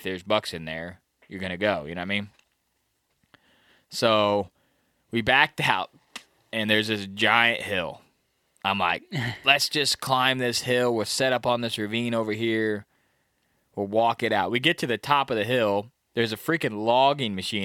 there's bucks in there, you're gonna go. You know what I mean? So we backed out, and there's this giant hill I'm like, let's just climb this hill. We're set up on this ravine over here. We'll walk it out. We get to the top of the hill. There's a freaking logging machine